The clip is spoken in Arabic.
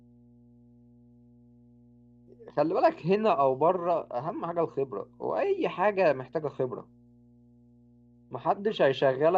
خلي بالك هنا او بره اهم حاجه الخبره واي حاجه محتاجه خبره محدش هيشغلك